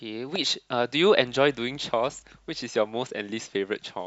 okay which uh do you enjoy doing chores which is your most and least favourite chore